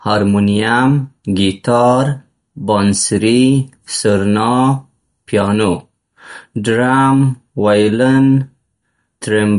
هارمونیم، ګیتار، بانسري، سرنا، پیانو. ډرم، ویولن،